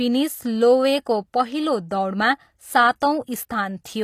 Finish लोवेको पहिलो दौडमा सातौँ स्थान थियो।